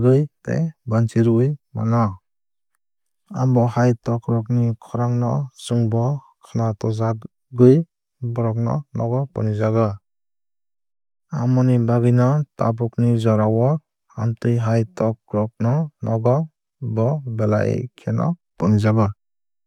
tei banchirwui mano. Abo hai tok rok ni khorang no chwng bo khwnatokjagwui bohrokno nogo tonijago. Amo ni bagwui no tabuk ni jorao amotwui hai tok rok no nogo bo belai khe tonijago.